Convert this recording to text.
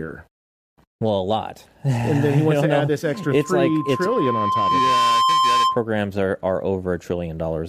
year. Well, a lot. And then he wants to know. add this extra it's three like, trillion on top of yeah, it. Yeah, I think the other programs are, are over a trillion dollars